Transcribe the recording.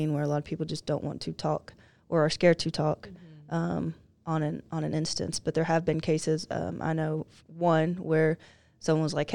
where a lot of people just don't want to talk or are scared to talk. Mm-hmm. Um, on an on an instance, but there have been cases. Um, I know one where someone was like,